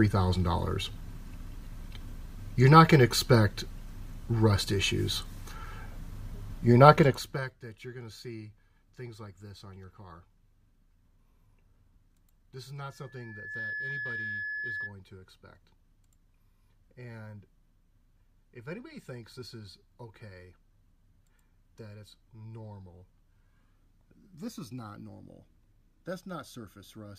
$93,000, you're not going to expect rust issues. You're not going to expect that you're going to see things like this on your car this is not something that, that anybody is going to expect. And if anybody thinks this is okay, that it's normal, this is not normal. That's not surface rust